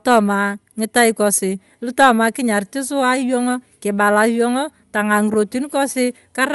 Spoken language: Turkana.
alotoma ng’itai kosi. Alotoma kinyarit suwa yong’o, kibala yong’o tang’aa ng’irotin kosi, karai